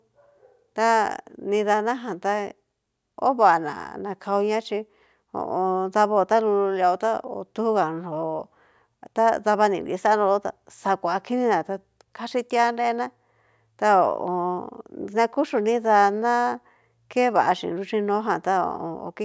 ta nida najan ta ova na kaoña chí ho o on. davó ta lulu liaó tá hotuga nó'o ta dava ni nrixanó yó ta xakuaniná ta kaxhitia nrená ta ho o on. na kuchió nida na ke va xhin nruxhi nó'o jan tá oki